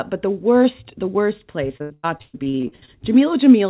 but the worst, the worst place has got to be Jamila Jamil